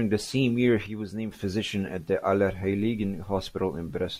the same year he was named physician at the Allerheiligen Hospital in Breslau.